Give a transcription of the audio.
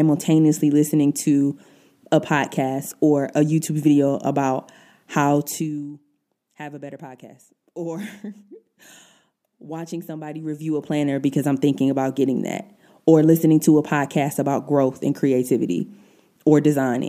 simultaneously listening to a podcast or a YouTube video about how to have a better podcast or watching somebody review a planner because I'm thinking about getting that, or listening to a podcast about growth and creativity or designing.